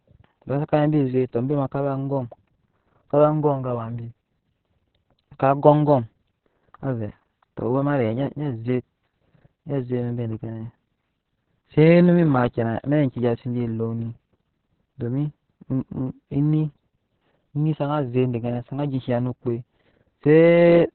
To sakaba uee bi zek to ebe maaka we angom kawe angom gawabi kako angom wema ni rigeya ni zek sei onum nyi ma kenan amɛk enke gya ke lonŋi domin eni zaba zek dekenɛ sei onum